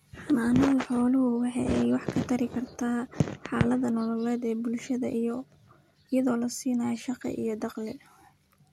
Xanaanada xooluhu waxa ay wax ka tari karta xaalada nololeed ee bulshada iyada oo la siinayo shaqo iyo dakhli.